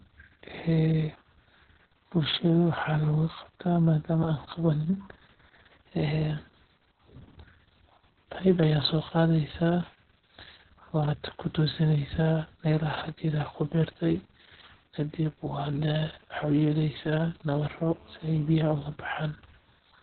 bulshada waxaa looga qabtaa nadama aan qabanin beeb ayaa soo qadeysa waxaad kutosineysa geedaha si aay ubaxaana.